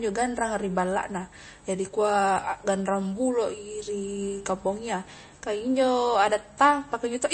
njo ganrang ri ballana, jadi kua a ganrang buloi ri kampong iya, kah injo adatta pakunjo to